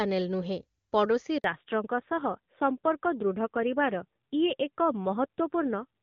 channel ନୁହେଁ, ପଡ଼ୋଶୀ ରାଷ୍ଟ୍ରଙ୍କ ସହ ସମ୍ପର୍କ ଦୃଢ଼ କରିବାର ଇଏ ଏକ ମହତ୍ଵପୂର୍ଣ୍ଣ